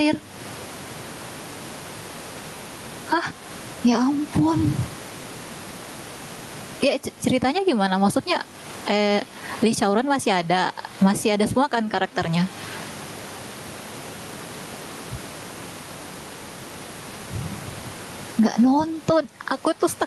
Hah, ya ampun, Ya, ceritanya gimana? Maksudnya eh Lee Chowron masih ada, masih ada semua kan karakternya? Nggak nonton, aku tuh stuck